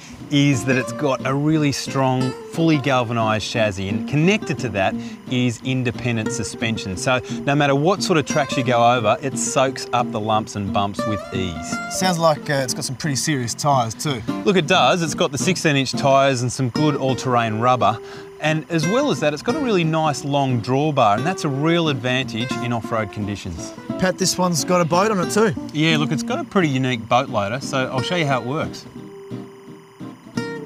is that it's got a really strong, fully galvanised chassis, and connected to that is independent suspension. So no matter what sort of tracks you go over, it soaks up the lumps and bumps with ease. Sounds like uh, it's got some pretty serious tyres too. Look, it does. It's got the 16-inch tyres and some good all-terrain rubber. And as well as that, it's got a really nice long drawbar, and that's a real advantage in off-road conditions. Pat, this one's got a boat on it too. Yeah, look, it's got a pretty unique boat loader, so I'll show you how it works.